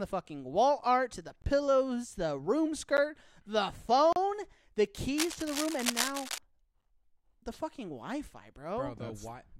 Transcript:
the fucking wall art to the pillows, the room skirt, the phone, the keys to the room, and now the fucking Wi-Fi, bro. Bro, the wi wi-